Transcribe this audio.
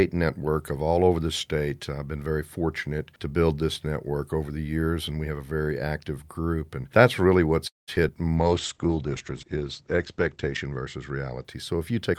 network of all over the state. I've been very fortunate to build this network over the the years, and we have a very active group. And that's really what's hit most school districts is expectation versus reality. So if you take